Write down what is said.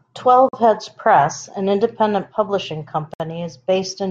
Twelveheads Press, an independent publishing company, is based in